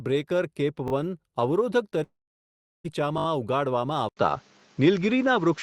breaker કેપવન, અવરોધક બગીચામાં ઉગાડવામાં આવતા, નિલગીરીના વૃક્ષો